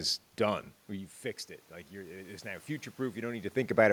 is done, where you have fixed it. Like you're it's now future proof. You don't need to think about it